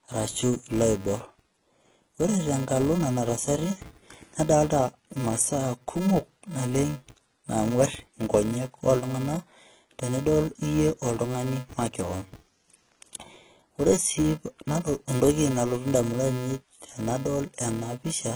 arashu iloiborr. Ore tenkalo nena tasati, nadolita imasaa kumok nalek naang'warr nkonyek ooltung'anak tenidol iyie oltung'ani makeon. Ore sii entoki nalotu indamunot ainei tenadol ena pisha